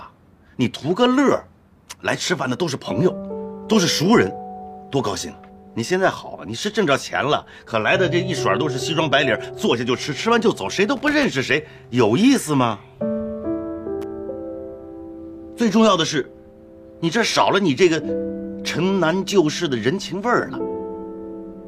你图个乐来吃饭的都是朋友，都是熟人。多高兴！你现在好，了，你是挣着钱了，可来的这一甩都是西装白领，坐下就吃，吃完就走，谁都不认识谁，有意思吗？最重要的是，你这少了你这个城南旧事的人情味儿了。